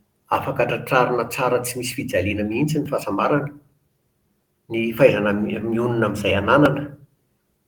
Afaka tratrarina tsara tsy misy fijaliana mihitsy ny fahasambarana. Ny fahaizana mio-onona amin'izay ananana,